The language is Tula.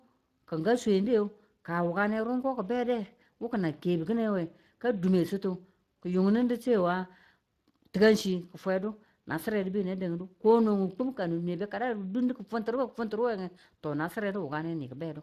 kin ka swede ka wukane runko ki̱ bede wu ki̱n a kebu ki̱nin nge ka dume chitu ki̱ yunnu chewa ti̱kanchi ki̱ fwedu na chire du me na dandu kono kum ka ni nwe bekada ki̱ funtunu we ki funtunuwe ye, to na chire du wukane ni ki̱ bedu